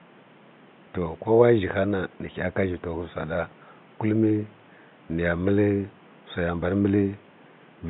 to ko wa zhə han na ni ghəy ka zhi to ghə zi wsa ɗa kulmi mi ya məl wrai ya mbun məl